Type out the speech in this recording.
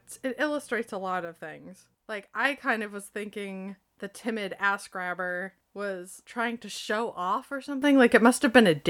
it's it illustrates a lot of things. Like I kind of was thinking the timid ass grabber was trying to show off or something. Like it must have been a